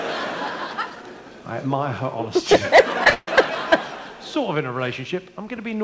I admire her honesty. sort of in a relationship. I'm gonna be in